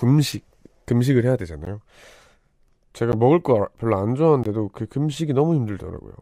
금식 금식을 해야 되잖아요. 제가 먹을 거 별로 안 좋아하는데도 그 금식이 너무 힘들더라고요.